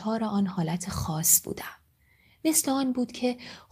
دچار آن حالت خاص بودم. مثل آن بود که